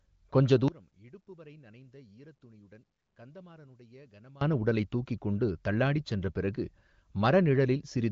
கொஞ்ச தூரம் இடுப்பு வரை நனைந்த ஈரத் துணியுடன் கந்தமாறனுடைய கனமான உடலைத் தூக்கிக் கொண்டு தள்ளாடிச் சென்ற பிறகு மரநிழலில் சிறிது